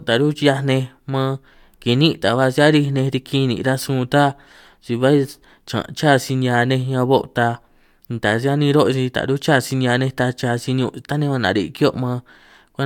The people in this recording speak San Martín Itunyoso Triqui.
taj run' kihiaj nej man, kiniín' ta ba si arij nej riki nin' rasun ta si ba chiñan' chá si nihia nej ñan o' taaj, taj si anin ro' si taj run' cha si nihia nej ta ya si nihio' tanej nari' ki'hio man kwenta